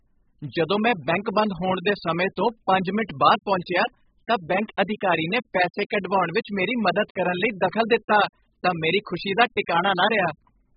ਜਦੋਂ ਮੈਂ ਬੈਂਕ ਬੰਦ ਹੋਣ ਦੇ ਸਮੇਂ ਤੋਂ ਪੰਜ ਮਿੰਟ ਬਾਅਦ ਪਹੁੰਚਿਆ ਤਾਂ ਬੈਂਕ ਅਧਿਕਾਰੀ ਨੇ ਪੈਸੇ ਕਢਵਾਉਣ ਵਿੱਚ ਮੇਰੀ ਮਦਦ ਕਰਨ ਲਈ ਦਖ਼ਲ ਦਿੱਤਾ ਤਾਂ ਮੇਰੀ ਖ਼ੁਸ਼ੀ ਦਾ ਟਿਕਾਣਾ ਨਾ ਰਿਹਾ